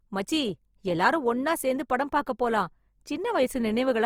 மச்சி, எல்லாரும் ஒண்ணா சேர்ந்து படம் பாக்க போலாம். சின்ன வயசு நினைவுகளா